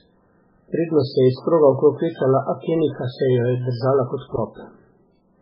Prednost se je iz kroga v krog večala, a Kenijka se jo je držala kot klop.